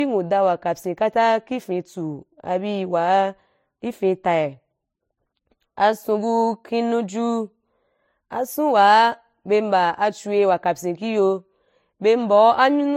nwuda wa kapyin kata ki fen tsu abuí waa i fen atai ason bu kenuju ason wa be mba a chu hoí wa kapyin ki yo bye mba anyunu